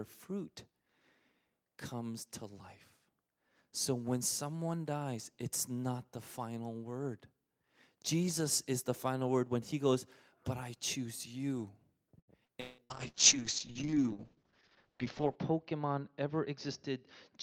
fruit comes to life. So when someone dies, it's not the final word. Jesus is the final word when he goes, But I choose you, and I choose you. Before Pokemon ever existed,